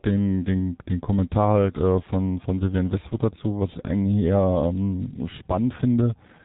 den, den, den Kommentar halt äh, von, von Vivian Westwood dazu, was ich eigentlich eher ähm, spannend finde,